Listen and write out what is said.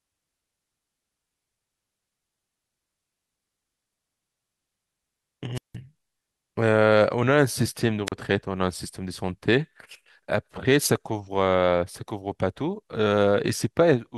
Euh, on a un système de retraite, on a un système de santé. Après, ça couvre, euh, ça couvre pas tout. Euh, et c'est pas